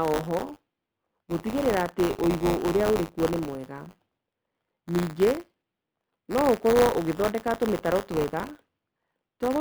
o ho gũtigĩrĩra atĩ ũigũ ũrĩa ũrĩ kuo nĩ mwega. Ningĩ no ũkorwo ũgĩthondeka tũmĩtaro twega